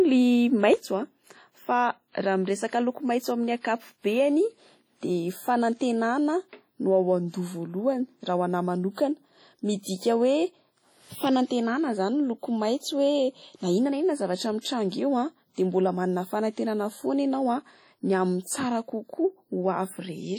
ny maintso a, fa raha miresaka loko maintso amin'ny ankapobeany de fanantenana no ao ando vao loany raha ho anà manokana. Midika hoe fanantenana izany ny loko maintso hoe na inona na inona zavatra mitranga eo a de mbola manana fanantenana fôna enao ny amin'ny tsara kokoa ho avy reetra